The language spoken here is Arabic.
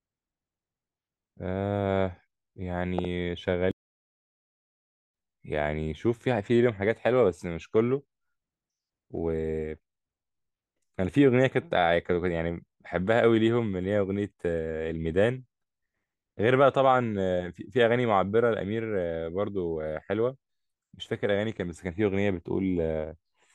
آه يعني شغال يعني شوف في في ليهم حاجات حلوة بس مش كله وأنا في أغنية كانت كانت- يعني بحبها قوي ليهم اللي هي أغنية آه، الميدان غير بقى طبعا آه، في في أغاني معبرة الأمير آه، برضو آه، حلوة مش فاكر أغاني كان بس كان في أغنية بتقول آه،